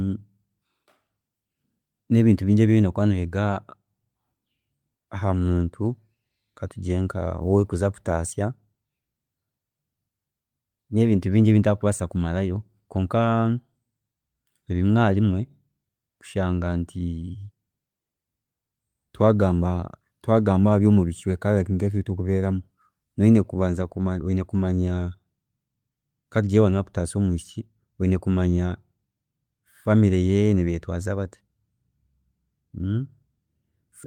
nebintu bingi ebi oyine kuba noyega aha muntu katugire nka waaba noza kutaasya, nebintu bingi ebi ntakubaasa kumarayo kwonka ebimwe nabimwe kushanga nti twagamba twagamba ahabyomubicweeka ebi tukubeeramu, waaba noyenda tutasya omwishiki oyine kumanya family yeeye nibeetwaaza bata,